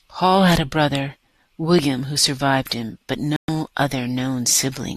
Hall had a brother, William, who survived him, but no other known siblings.